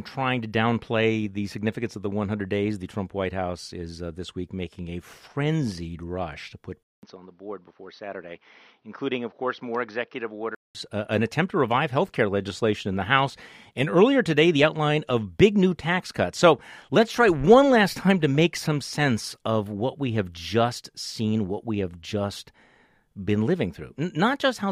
trying to downplay the significance of the 100 days, the Trump White House is uh, this week making a frenzied rush to put points on the board before Saturday, including, of course, more executive orders, uh, an attempt to revive health care legislation in the House, and earlier today, the outline of big new tax cuts. So let's try one last time to make some sense of what we have just seen, what we have just been living through. N- not just how